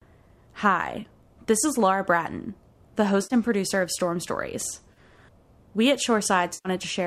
Hi, this is Laura Bratton, the host and producer of Storm Stories. We at Shoresides wanted to share